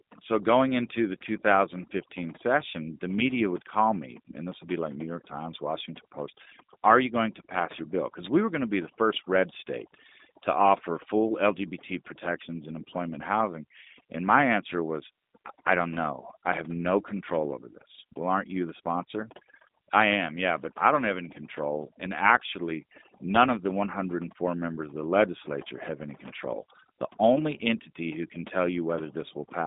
so going into the 2015 session, the media would call me, and this would be like New York Times, Washington Post. Are you going to pass your bill? Because we were going to be the first red state to offer full LGBT protections in employment housing. And my answer was, I don't know. I have no control over this. Well, aren't you the sponsor? I am, yeah, but I don't have any control. And actually, none of the 104 members of the legislature have any control. The only entity who can tell you whether this will